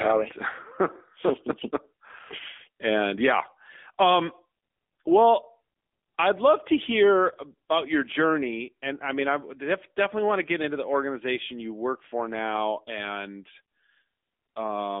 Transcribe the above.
and, you, Holly. and yeah. Um, well, I'd love to hear about your journey. And I mean, I def- definitely want to get into the organization you work for now and um,